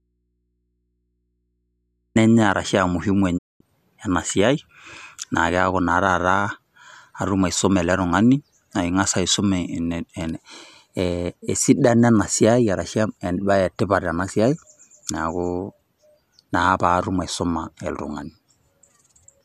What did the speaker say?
nanu, enye arashua muhimu enasiai. Na keeku naa taata atum aisuma ele tung'ani, na ing'asa aisum e esidano enasiai arashu ebae etipat tenasiai, naaku naa patum aisuma oltung'ani.